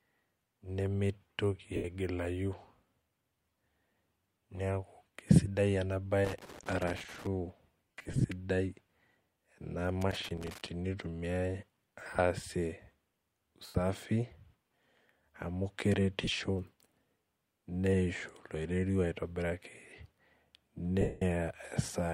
nimitoki aigilayu neaku kesidai enabae amu kesidai enamashini tenitumiai aasie usafi amu keretisho neiahu olorwrio aitoniraki neya esaa